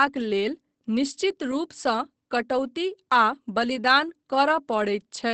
लेल निश्चित रूपसँ कटौती आ बलिदान करय पड़ैत छै।